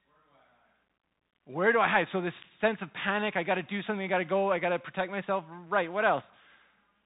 Where do I hide? So this sense of panic, I got to do something, I got to go, I got to protect myself. Right. What else?